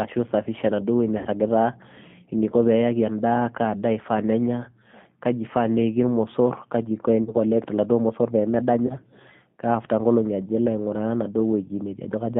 ashua isafisha enaduo wueji niragita ,eniko peyaki endaa , kaa daa ifaa nenya , kaji ifaa neiki irmosor, kaji iko teni collect iladuoo mosor pemedanya, ka after nkolongi aja elo ainguraa enaduoo wueji aja kaja